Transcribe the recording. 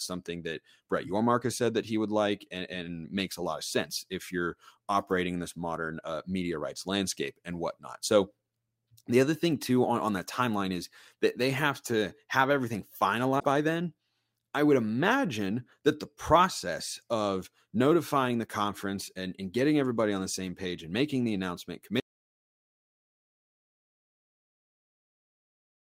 something that Brett Yormark has said that he would like and, and makes a lot of sense if you're operating in this modern uh, media rights landscape and whatnot. So the other thing too on, on that timeline is that they have to have everything finalized by then I would imagine that the process of notifying the conference and, and getting everybody on the same page and making the announcement, committing